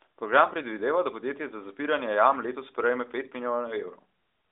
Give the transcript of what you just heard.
Program predvideva, da podjetje za zapiranje jam letos prejme pet milijonov evrov.